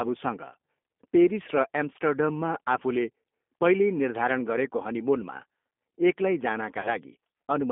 आमाबाबुसँग Paris र एम्स्टर्डममा आफूले पहिल्यै निर्धारण गरेको हनिमुनमा एक्लै जानाका लागि